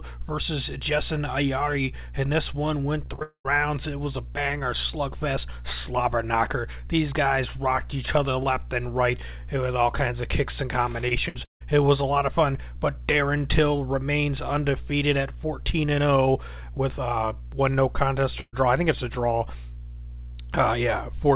versus Jessin Ayari. And this one went three rounds. It was a banger, slugfest, slobber knocker. These guys rocked each other left and right with all kinds of kicks and combinations. It was a lot of fun, but Darren Till remains undefeated at 14 and 0 with uh, one no contest or a draw. I think it's a draw uh, yeah,